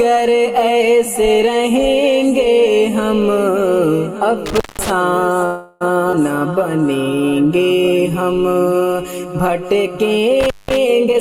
گر ایسے رہیں گے ہم افسانہ بنیں گے ہم بھٹکیں گے